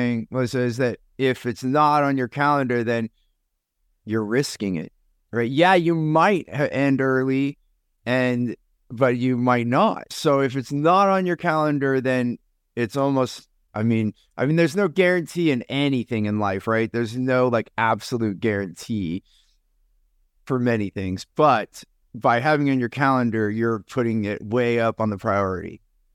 saying was is that if it's not on your calendar, then you're risking it, right? Yeah, you might end early, and but you might not. So if it's not on your calendar, then it's almost I mean, I mean, there's no guarantee in anything in life, right? There's no like absolute guarantee for many things, but by having in your calendar, you're putting it way up on the priority.